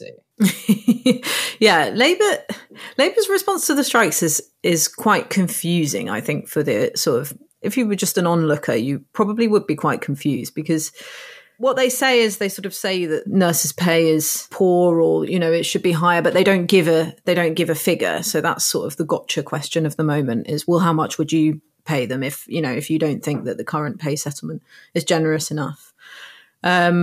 yeah, Labour Labour's response to the strikes is is quite confusing, I think, for the sort of if you were just an onlooker, you probably would be quite confused because what they say is they sort of say that nurses' pay is poor or you know it should be higher, but they don't give a they don't give a figure. So that's sort of the gotcha question of the moment: is well, how much would you pay them if you know if you don't think that the current pay settlement is generous enough? Um,